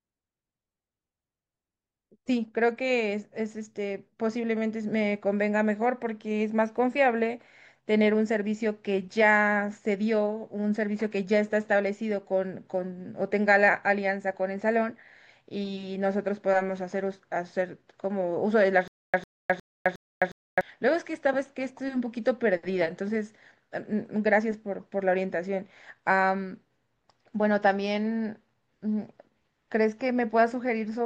Sí, creo que es, es, este, posiblemente es- me convenga mejor porque es más confiable tener un servicio que ya se dio, un servicio que ya está establecido con, con o tenga la alianza con el salón y nosotros podamos hacer, us- hacer como uso de las Luego es que esta vez que estoy un poquito perdida, entonces mm, gracias por, por la orientación. Am, bueno, también... mm, ¿Crees que me puedas sugerir